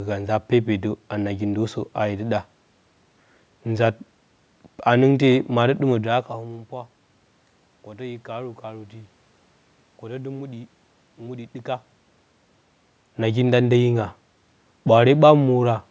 ka nza pepetə, a nagi ndosə a hye dɨ ɗa ha-nɨngte ma adɨ ɗɨmə dɨ haka həmɨnpwa, kotə i kaaru-kaaru ti, kotə dɨ muɗɨ muɗɨ, ɗɨka, nagi nda ndyeyinga, ɓwaare ɓa mwora,